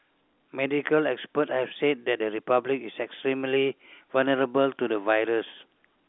medical expert have said that the Republic is extremely vulnerable to the virus